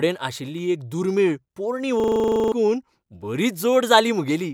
आशिल्ली एक दुर्मीळ पोरणी वस्त विकून बरी जोड जाली म्हगेली.